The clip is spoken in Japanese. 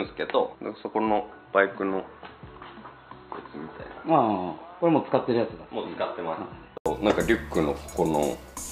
んですけどそこのバイクの靴みたいなああこれも使ってるやつだもう使ってます、うなんかリュックのここの